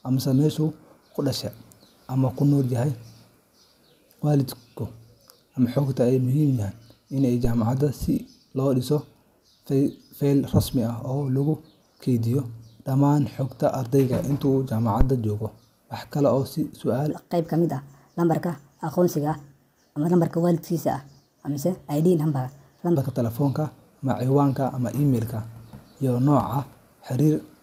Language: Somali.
ku dhashay ama ku nool yahay. Xogtan ayaa muhiim u ah jaamacadda si loo dhiso feyl rasmi ah oo lagu kaydiyo dhammaan xogta ardayga inta uu jaamacadda joogo. Waxa kale oo su’aalahaasi qeyb ka ah lambarka aqoonsiga ardayga ID number, lambarka taleefanka, cinwaanka email-ka, iyo nooca xiriirka